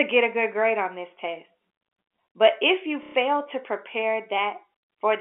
get a good grade on this test. But if you fail to prepare that for